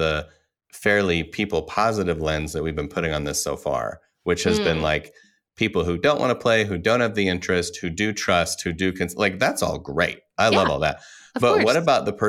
the fairly people positive lens that we've been putting on this so far, which has mm. been hmm. like people who don't want to play, who don't have the interest, who do trust, who do cons- like that's all great. I yeah, love all that. But course. what about the